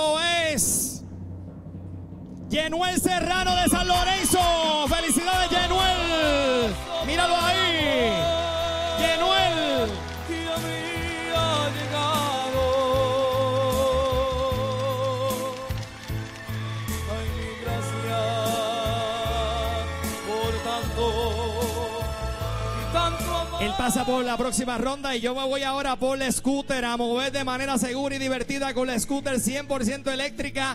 lo es. Yenuel Serrano de San Lorenzo. ¡Felicidades, Yenuel! ¡Míralo ahí! Él pasa por la próxima ronda y yo me voy ahora por la scooter a mover de manera segura y divertida con la scooter 100% eléctrica.